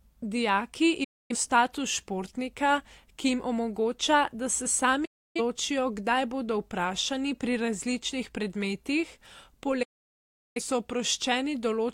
Dijaki status športnika, ki jim omogoča, da se sami odločijo, kdaj bodo vprašani pri različnih predmetih, poleg so oproščeni